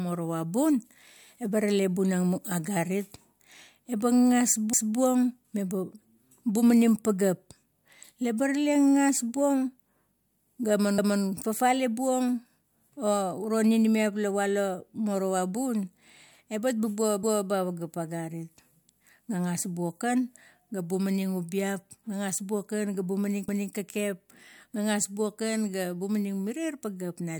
morona bun, eba rale bunang agarit eba gagas bung meba bumaning pageap, leba rale gagas bung ga man fafale buong o uro ninimiap la walo morowa bun, ebet bubuo ba pageap agarit. Gagas bung kan ga bumaning ubiap, gagas buong kan ga bumaning kakep, gagas buong kan ga biemaning mirier pageap na